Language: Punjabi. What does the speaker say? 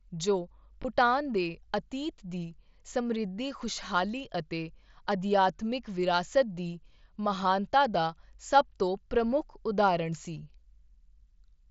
ਜੋ ਭੂਟਾਨ ਦੇ ਅਤੀਤ ਦੀ ਸਮ੍ਰਿੱਧੀ ਖੁਸ਼ਹਾਲੀ ਅਤੇ ਅਧਿਆਤਮਿਕ ਵਿਰਾਸਤ ਦੀ ਮਹਾਨਤਾ ਦਾ ਸਭ ਤੋਂ ਪ੍ਰਮੁੱਖ ਉਦਾਹਰਣ ਸੀ।